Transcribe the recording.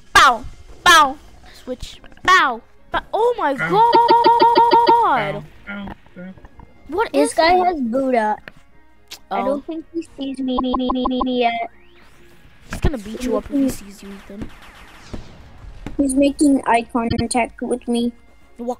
bow, bow, switch, bow, bow. Oh my bow, god! Bow, bow, what this is guy has Buddha. Oh. I don't oh. think he sees me yet. He's gonna beat you up if he mm-hmm. sees you, Ethan. He's making eye contact with me. Walk,